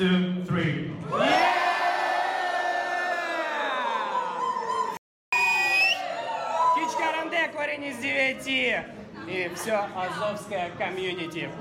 two, three. Хичкаранде, корень из девяти. И все Азовская комьюнити.